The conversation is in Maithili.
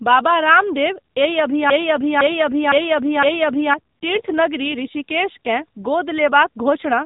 बाबा रामदेव एहि अभियानक तीर्थ नगरी ऋषिकेश केँ गोद लेबाक घोषणा